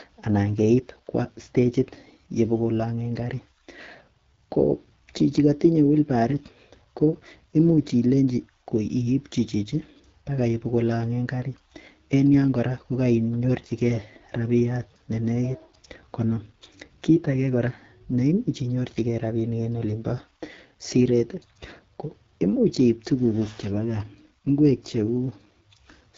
ko imuch iipchi koyon kora kokainyorchigei rapinik chenekit konom. Kiit ake ko imuch iib tuguk cheu